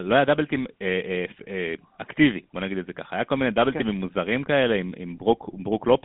לא היה דאבלטים טים אה, אה, אה, אקטיבי, בוא נגיד את זה ככה. היה כל מיני דאבלטים כן. עם מוזרים כאלה, עם, עם ברוק, ברוק לופז